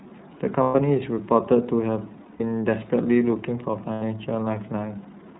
the company is reported to have been desperately looking for financial lifeline